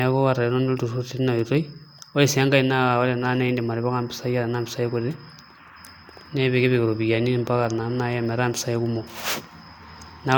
atareto naa olturur teina oitoi ore sii enkae naa edim atipika eropiani kutik nipikipik mpisai ometaa naa mpisai kumok naa